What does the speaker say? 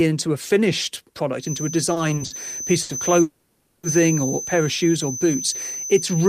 it into a finished product, into a designed piece of clothing or pair of shoes or boots, it's really important for them